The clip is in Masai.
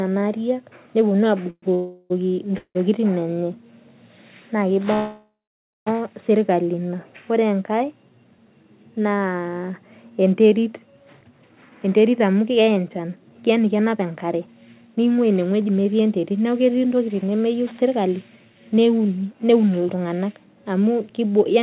nena ariak nepuonu abukoki tokitin enye naa kiba serikali ina. Ore enkae naa enterit, enterit amu keya enchan yaani kenap enkare ning'ua ineweji meeti enterit. Neeku keeti intokitin nemeyou serikali neuni, neun iltung'ana amu